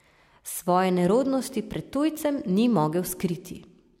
Svoje nerodnosti pred tujcem ni mogel skriti.